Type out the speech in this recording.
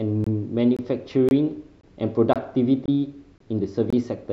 in manufacturing and productivity in the service sector